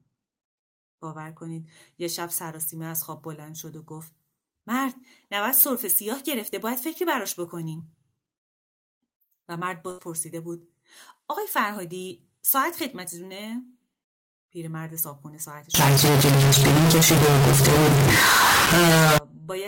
باور کنید یه شب سراسیمه از خواب بلند شد و گفت مرد نواز صرف سیاه گرفته باید فکری براش بکنیم و مرد باز پرسیده بود آقای فرهادی ساعت خدمتتونه پیرمرد صابخونه ساعتش رو عجیب جلیقش بیرون کشیده و گفته بود باید